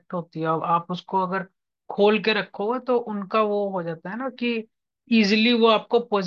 होती है अब आप उसको अगर खोल के रखोगे तो उनका वो हो जाता है ना कि इजिली वो आपको पोजेस